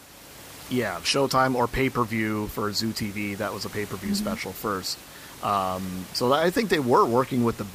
yeah, Showtime or pay per view for Zoo TV. That was a pay per view mm-hmm. special first. Um, so I think they were working with the